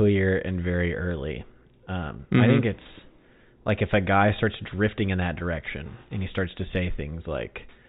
clear and very early. Um, mm-hmm. I think mm-hmm. it's like if a guy starts drifting in that direction and he starts to say things like,